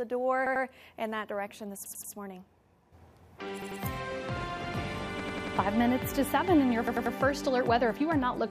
the door in that direction this morning. Five minutes to seven in your first alert weather. If you are not looking